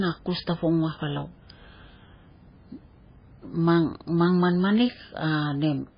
na akus ta pongua palau. mang manmanik a nem